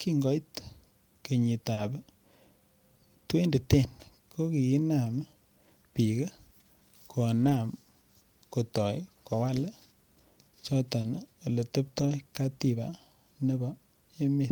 kingoit kenyitab 2010 ko ki inam bik konam kotoi kowal Ole teptoi katiba nebo emet